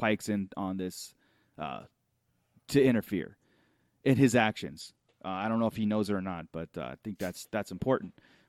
Pikes in on this uh, to interfere in his actions. Uh, I don't know if he knows it or not, but uh, I think that's that's important.